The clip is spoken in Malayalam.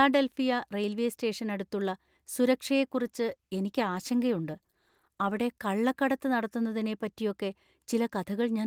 ഫിലാഡൽഫിയ റെയിൽവേ സ്റ്റേഷനടുത്തുള്ള സുരക്ഷയെക്കുറിച്ച് എനിക്ക് ആശങ്കയുണ്ട്; അവിടെ കള്ളക്കടത്ത് നടത്തുന്നതിനെപ്പറ്റിയൊക്കെ ചില കഥകൾ ഞാൻ